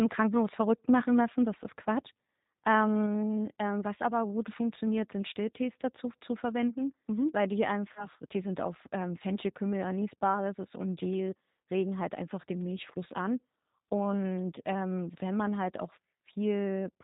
im Krankenhaus verrückt machen lassen, das ist Quatsch. Ähm, ähm, was aber gut funktioniert, sind Stilltees dazu zu verwenden, mhm. weil die einfach, die sind auf ähm, Fenchel, Kümmel, Anisbasis und die regen halt einfach den Milchfluss an. Und ähm, wenn man halt auch viel